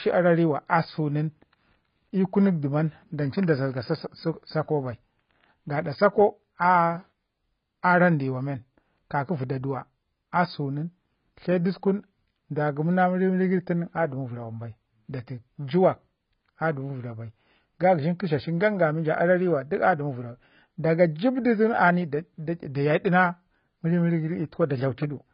arariwa a susu nin ikun dəman danci da zazazga sa sakau bai gaɗa sakau a raan ndawa men ka ki vadaduwa a susu nin tle duskun da ci ndagumu na mirimiri gəri tunu a dəmu vəra wam bai. Juwak a dəmu vəre bai gagəshin kəshashin gangamin ka ki ja arariwa adəmu vəra bai. Daga jəbdu tun a ni da yaadi na mirimiri təkau da dlauci du